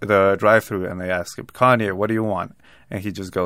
the drive-through, and they ask him, "Kanye, what do you want?" and he just